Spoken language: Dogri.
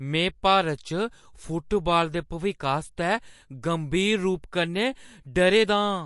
में भारत च फुटबाल दे भविक्ख आस्तै गंभीर रूप कन्नै डरी दी आं।